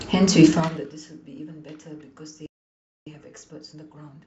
hence we found that this will be even better because they have experts on the ground